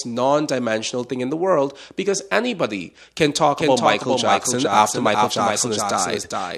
non dimensional thing in the world because anybody can talk about Michael Jackson after Michael Jackson has died.